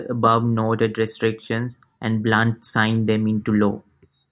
above-noted restrictions, and Blunt signed them into law.